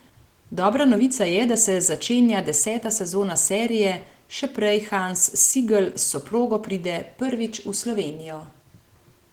Dobra novica je, da se začenja deseta sezona serije, še prej Hans Sigl s soprogo pride prvič v Slovenijo.